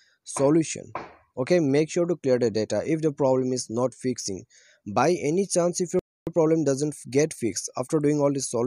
solution okay make sure to clear the data if the problem is not fixing by any chance if your problem doesn't get fixed after doing all this